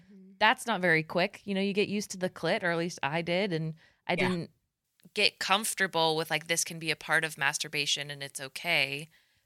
mm-hmm. that's not very quick you know you get used to the clit or at least i did and i yeah. didn't get comfortable with like this can be a part of masturbation and it's okay